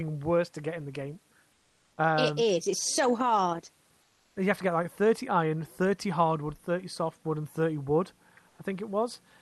fucking worst to get in the game. Um, it is. It's so hard. You have to get like thirty iron, thirty hardwood, thirty softwood, and thirty wood. I think it was